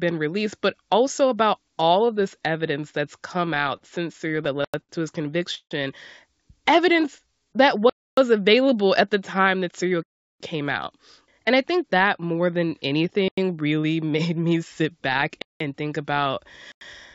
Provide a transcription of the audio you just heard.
been released, but also about all of this evidence that's come out since Serial that led to his conviction, evidence that was available at the time that Serial came out. And I think that more than anything really made me sit back and think about